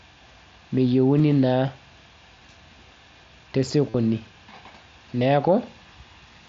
meyieuni naa tesokoni. Neeku,